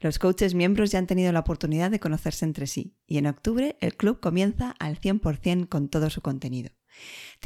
Los coaches miembros ya han tenido la oportunidad de conocerse entre sí y en octubre el club comienza al 100% con todo su contenido.